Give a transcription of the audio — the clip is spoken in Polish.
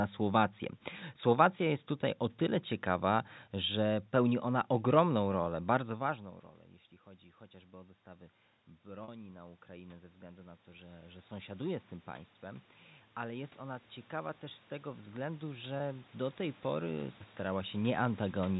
na Słowację. Słowacja jest tutaj o tyle ciekawa, że pełni ona ogromną rolę, bardzo ważną rolę, jeśli chodzi chociażby o dostawy broni na Ukrainę, ze względu na to, że, że sąsiaduje z tym państwem, ale jest ona ciekawa też z tego względu, że do tej pory starała się nie antagonizować